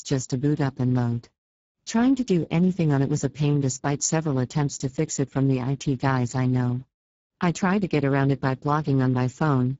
just to boot up and load. Trying to do anything on it was a pain despite several attempts to fix it from the IT guys I know. I tried to get around it by blogging on my phone,